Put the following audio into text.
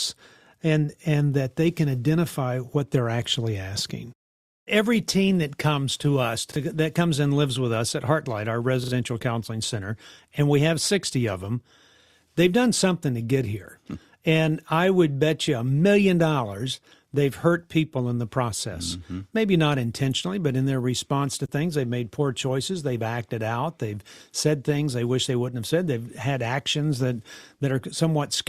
and, and that they can identify what they're actually asking. Every teen that comes to us, to, that comes and lives with us at Heartlight, our residential counseling center, and we have 60 of them, they've done something to get here. Hmm. And I would bet you a million dollars They've hurt people in the process. Mm-hmm. Maybe not intentionally, but in their response to things, they've made poor choices. They've acted out. They've said things they wish they wouldn't have said. They've had actions that, that are somewhat